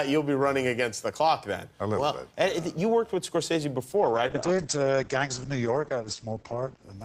you'll be running against the clock then. A little well, bit. Yeah. You worked with Scorsese before, right? I did. Uh, Gangs of New York. I had a small part in